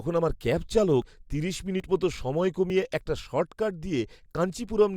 যখন আমার ক্যাব চালক তিরিশ মিনিট মতো সময় কমিয়ে একটা শর্টকাট দিয়ে কাঞ্চিপুরম